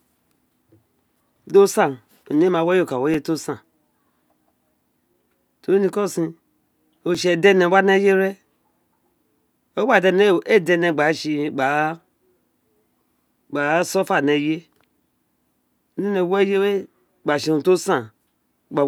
yo san oniye ma wi eye o ka wi ẹye to san to ri ni ko sin oriste dá énè wa ni eye we reén ogba da ene o da ene gba tsi gba ra gba ni eye we di ene wi eye gba tse urun t o san